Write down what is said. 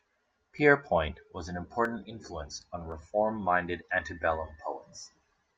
Pierpont was an important influence on reform-minded antebellum poets.